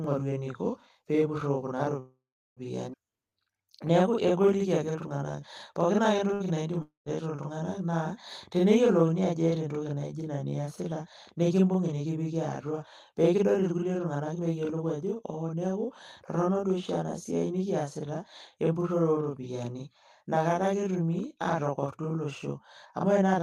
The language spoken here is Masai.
aingorru eniko pee epuroo kuna ropiyiani. Neeku egoliki ake iltunganak. Pookin ake entoki naidim atereto iltunganak, naa teneyiou ajo iata entoki naijo inia niasita, nikimbungi nikipiki atua. Pee edol irkulie tunganak peeyiolou ajo, oo neeku torono dii oshi ena siai nikiasita, emburrore ooropiyiani. Inakata ake etumi aatokordu olosho. Amu wore tenakata